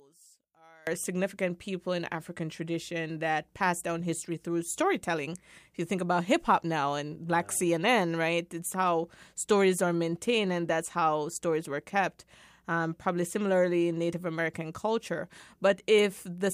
are significant people in African tradition that pass down history through storytelling. If you think about hip hop now and Black yeah. CNN, right? It's how stories are maintained, and that's how stories were kept. Um, probably similarly in Native American culture. But if the